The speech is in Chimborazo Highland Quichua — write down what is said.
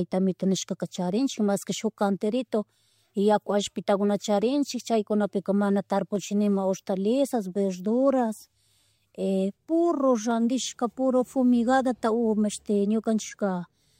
tayta amitu nishkaka charinchikmi mashki shunk kanterito, yaku ashpitakunata charinchik chaykunapika mana tarpunsh nima hortalizas, verduras, puro randishka, puro fumigadata, mashti ñukanchika